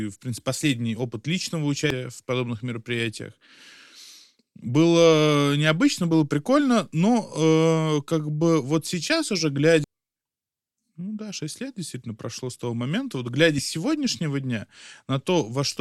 в принципе, последний опыт личного участия в подобных мероприятиях. Было необычно, было прикольно, но э, как бы вот сейчас уже, глядя ну да, 6 лет действительно прошло с того момента. Вот глядя из сегодняшнего дня на то, во что